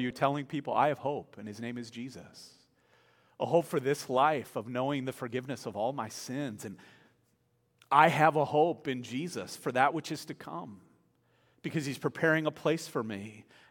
you telling people, I have hope, and his name is Jesus? a hope for this life of knowing the forgiveness of all my sins. And I have a hope in Jesus for that which is to come because he's preparing a place for me.